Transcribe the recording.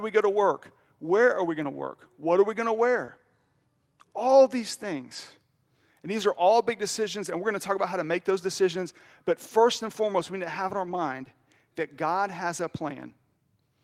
we go to work? Where are we going to work? What are we going to wear? All these things. And these are all big decisions, and we're going to talk about how to make those decisions. But first and foremost, we need to have in our mind that God has a plan.